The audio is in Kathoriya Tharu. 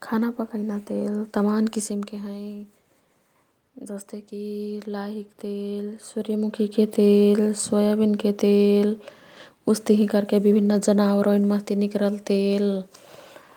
खाना पकैना तेल तमान किसिमके हैं। जस्तेकी लाहिक तेल, सुर्यमुखीके तेल, सोयाबिनके तेल। उस्तिही कर्के विभिन्न जनावर ओईन् मह्ती निकरल तेल।